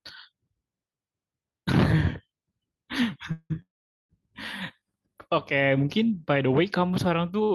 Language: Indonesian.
Oke, mungkin by the way kamu sekarang tuh